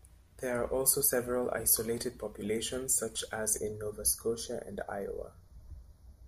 There are also several isolated populations, such as in Nova Scotia and Iowa.